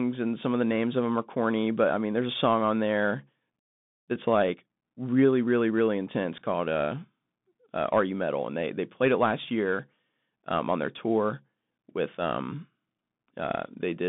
and some of the names of them are corny, but I mean there's a song on there that's like really really really intense called uh, uh, "Are You Metal," and they they played it last year um, on their tour with um, uh, they did